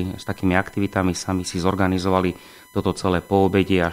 s takými aktivitami, sami si zorganizovali toto celé poobedie až